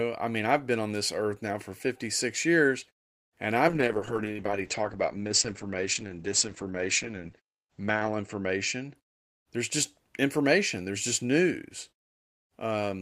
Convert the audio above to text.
I mean, I've been on this earth now for 56 years and I've never heard anybody talk about misinformation and disinformation and malinformation. There's just information, there's just news. Um,